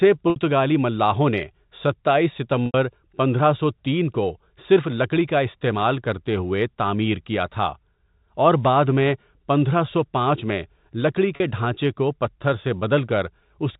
پرتگالی ملاحوں نے ستایس ستمبر پندرہ سو تین کو صرف لکڑی کا استعمال کرتے ہوئے تعمیر کیا تھا، اور بعد میں پندرہ سو پانچ میں لکڑی کے ڈھانچے کو پتھر سے بدل کر اس